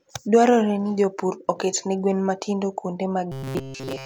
Dwarore ni jopur oket ne gwen matindo kuonde ma gibetie.